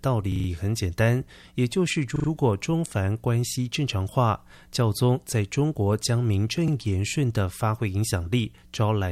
道理很简单，也就是如果中梵关系正常化，教宗在中国将名正言顺地发挥影响力，招揽